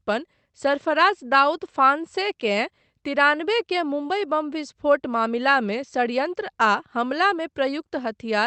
पचपन, सरफराज दाऊद फांसेकेँ ' तिरानबे के मुम्बइ बम विस्फोट मामिलामे षड्यन्त्र आ हमला मे प्रयुक्त हथियार